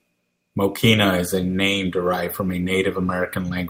Mokena is a name derived from a Native American